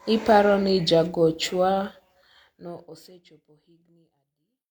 iparo ni jagochwa no osechopo higni adi ?